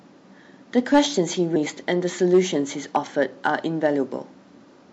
the questions he raised and the solutions he offered are invaluable